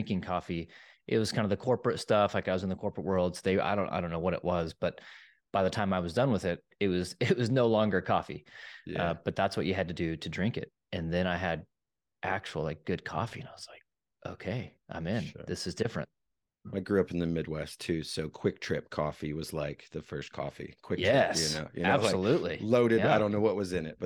drinking coffee, it was kind of the corporate stuff. Like I was in the corporate world. So they I don't I don't know what it was, but by the time I was done with it, it was it was no longer coffee. Uh, yeah. Uh, but that's what you had to do to drink it. And then I had actual like good coffee, and I was like, okay, I'm in. Sure. This is different. I grew up in the Midwest too, so QuikTrip coffee was like the first coffee. Quick, yes, trip, you know, you know absolutely like loaded. Yeah. I don't know what was in it, but